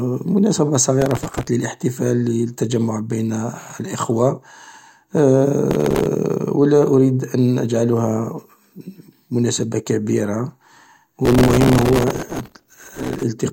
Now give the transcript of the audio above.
مناسبة صغيرة فقط للإحتفال للتجمع بين الإخوة و لا أريد أن أجعلها مناسبة كبيرة و المهم هو الإلتقاء